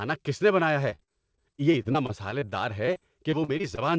کھانا کس نے بنایا ہے؟ یہ اتنا مسالہ دار ہے کہ وہ میری زبان